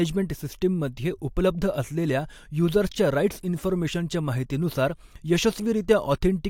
management सिस्टिममध्ये उपलब्ध असलेल्या युजर्सच्या राईट्स इन्फॉर्मेशनच्या माहितीनुसार यशस्वीरित्या ऑथेन्टिकेट